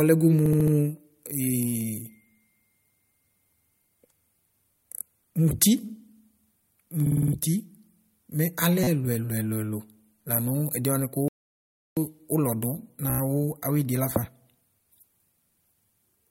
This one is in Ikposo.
ɔlɛ ƒoo mʋti mʋti mɛ alɛ ɛlʋ ɛlʋ ɛlʋ lamʋ ɛdiwann ʋlɔ dʋ nawu aurɖɔ lafa.